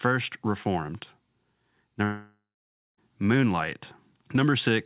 First Reformed. Number Moonlight. Number six,